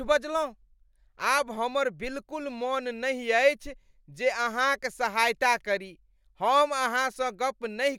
बजलहुँ, आब हमर बिलकुल मन नहि अछि जे अहाँक सहायता करी , हम अहाँसँ गप नहि